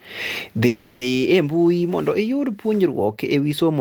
dhii e mbuyi mondo iyud puonjruok ewii somo